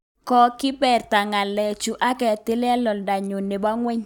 Kogiberta kelyekchuuk aketila oldanyu nebo kwony